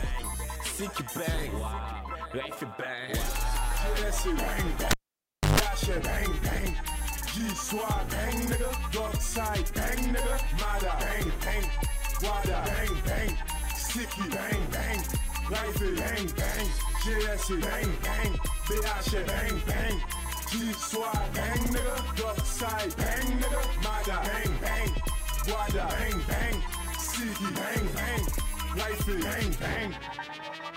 Sick bang, life bang. Yeah, c'est bang bang. Yeah, bang bang. G swag, bang nigga, Dog side, bang nigga, Mada, bang, bang, Wada, bang, bang, Siiky, bang, bang, Life is bang, bang, JS, bang, bang, BH, bang, bang, G swag, bang nigga, Dog side, bang nigga, Mada, bang, bang, Wada, bang, bang, Siiky, bang, bang, Life it, bang, bang.